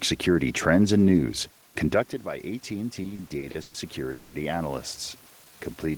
security trends and news, conducted by AT&T data security analysts. Complete